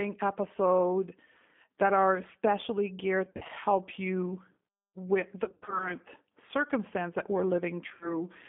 episode that are especially geared to help you with the current circumstance that we're living through,